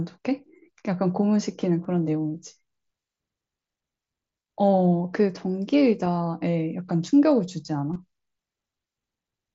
좋게? 약간 고문시키는 그런 내용이지. 어, 그 전기의자에 약간 충격을 주지 않아?